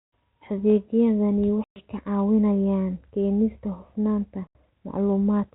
Adeegyadani waxay ka caawinayaan keenista hufnaanta macluumaadka.